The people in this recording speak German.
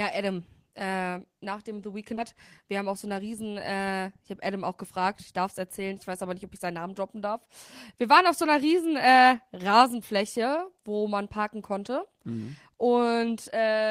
Adam. Äh, nach dem The Weekend-Konzert. Wir haben auch so einer riesen, äh, ich habe Adam auch gefragt, ich darf es erzählen, ich weiß aber nicht, ob ich seinen Namen droppen darf. Wir waren auf so einer riesen äh, Rasenfläche, wo man parken konnte. Mhm. Und äh,